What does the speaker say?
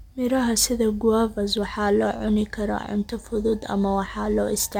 Miraha sida guavas waxaa loo cuni karaa cunto fudud ama waxaa loo